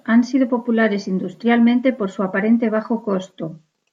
han sido populares industrialmente por su aparente bajo costo.